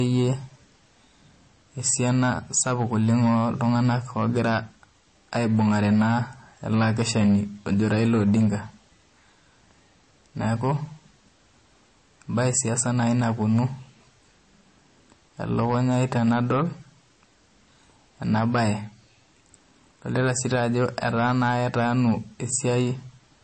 esiana oltung'an oogira aibung'a re ele akeshani oji raila odinga adol sii ajo etaa naa ketaanu esiai